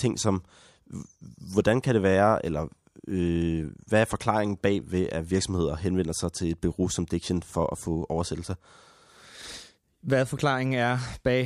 ting som, hvordan kan det være, eller øh, hvad er forklaringen bag ved, at virksomheder henvender sig til et bureau som Diction for at få oversættelser? Hvad forklaringen er bag